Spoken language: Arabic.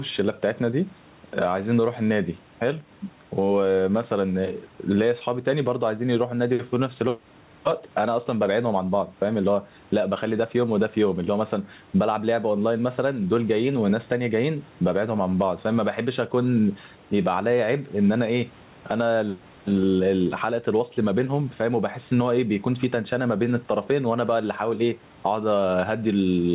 الشله بتاعتنا دي آه، عايزين نروح النادي حلو ومثلا ليا اصحابي تاني برضو عايزين يروحوا النادي في نفس الوقت انا اصلا ببعدهم عن بعض فاهم اللي هو لا بخلي ده في يوم وده في يوم اللي هو مثلا بلعب لعبه اونلاين مثلا دول جايين وناس تانية جايين ببعدهم عن بعض فاهم ما بحبش اكون يبقى عليا عبء ان انا ايه انا ال- ال- حلقه الوصل ما بينهم فاهم وبحس ان هو ايه بيكون في تنشنه ما بين الطرفين وانا بقى اللي احاول ايه اقعد اهدي ال-